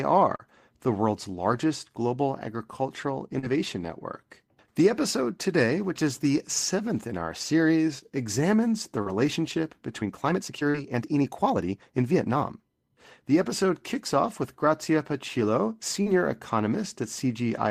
the world's largest global agricultural innovation network. The episode today, which is the seventh in our series, examines the relationship between climate security and inequality in Vietnam. The episode kicks off with Grazia Pacillo, senior economist at CGIAR